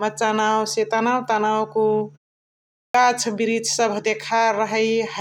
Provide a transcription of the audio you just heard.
मचनावसे तनाउ तनाउ कु गाछ बिरिछ सबह देखार रहइ ।